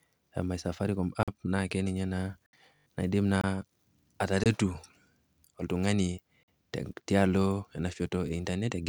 safaricom app naa keninye naa naidim naa ataretu oltung'ani tialo eena shoto ee internrt egira